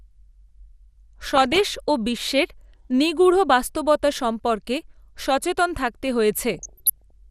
স্বদেশ, ও বিশ্বের, নিগুঢ় বাস্তবতা সম্পর্কে সচেতন থাকতে হয়েছে